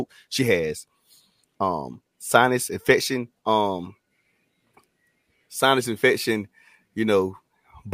She has um sinus infection, um sinus infection, you know,